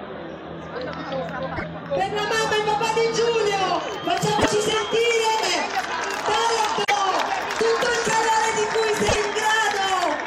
Giulio, facciamoci sentire! Taranto, tutto il calore di cui sei in grado,